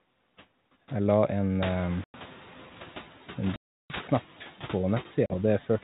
Jeg la en en doneringsknapp på nettsia, og det førte